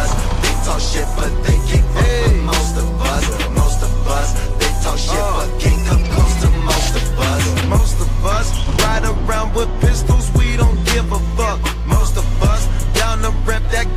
with pistols, we don't give a fuck. Most of us down to rep that